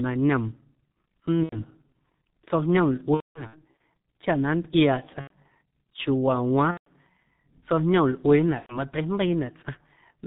na ñoom nnoom, tsjo̱ꞌjñom lꞌuenaꞌ chaꞌ na nntꞌiaaꞌ tsꞌaⁿ chiuuwaa waaⁿ, tsjo̱ꞌjñom lꞌuenaꞌ mateijndeiinaꞌ tsꞌaⁿ